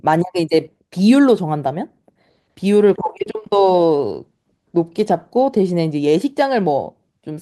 만약에 이제 비율로 정한다면 비율을 거기에 좀 더 높게 잡고 대신에 이제 예식장을 뭐 좀